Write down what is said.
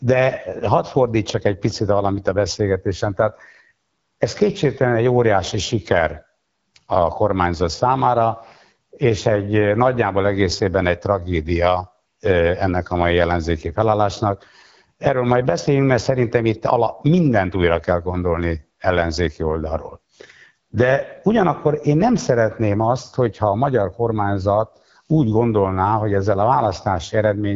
De hadd fordítsak egy picit valamit a beszélgetésen. Tehát ez kétségtelen egy óriási siker a kormányzat számára, és egy eh, nagyjából egészében egy tragédia eh, ennek a mai ellenzéki felállásnak. Erről majd beszéljünk, mert szerintem itt ala mindent újra kell gondolni ellenzéki oldalról. De ugyanakkor én nem szeretném azt, hogyha a magyar kormányzat úgy gondolná, hogy ezzel a választási eredménnyel